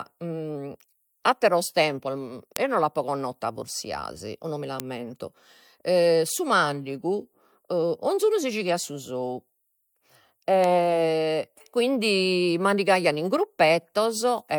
atteros tempos, eo non l'apo connota forsis asi, o non mi l'ammento su mandigu 'onzunu si gighiat su sou quindi mandigaian in gruppettos e